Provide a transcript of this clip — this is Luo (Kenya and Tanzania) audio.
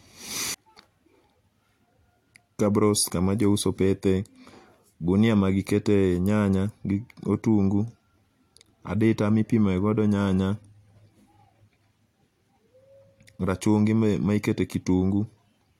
kabros kama jouso pethe ,gunia ma gikete nyanya gi otungu, adita mipime godo nyanya , rachungi mi ma ikete kitungu.